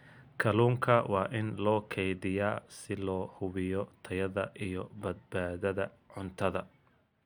Kalluunka waa in loo kaydiyaa si loo hubiyo tayada iyo badbaadada cuntada.